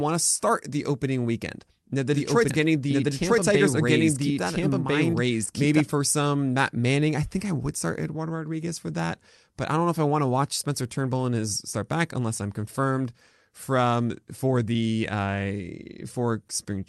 want to start the opening weekend. Now, the Detroit getting the Tampa Bay Rays. Keep that in mind, maybe for some Matt Manning. I think I would start Eduardo Rodriguez for that, but I don't know if I want to watch Spencer Turnbull in his start back unless I'm confirmed from for the uh, for spring